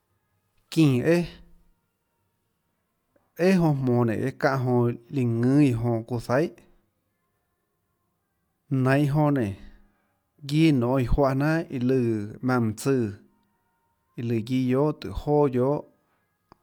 çínã ææà æà jonã jmoå nénå çáhå jonã líã ðùnâ jonã çuã zaihà nainhå jonã nénå guiâ nonê iã juáhã jnanhà iã lùã maùnã mønã tsùã iã lùã guiâ guiohà tùhå joà